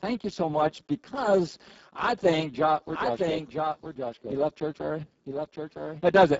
thank you so much because I think, jo- where'd Josh go? He left church already? It doesn't.